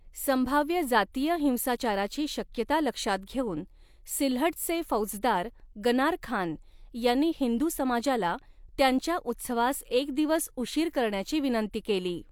संभाव्य जातीय हिंसाचाराची शक्यता लक्षात घेऊन सिल्हटचे फौजदार गनार खान यांनी हिंदू समाजाला त्यांच्या उत्सवास एक दिवस उशीर करण्याची विनंती केली.